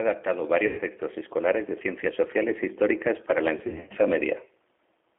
redactado varios textos escolares de Ciencias Sociales e Históricas para la enseñanza media.